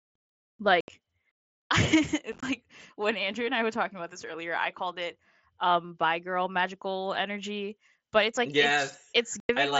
like like when Andrew and I were talking about this earlier, I called it um bi girl magical energy. But it's like yes. it's, it's giving like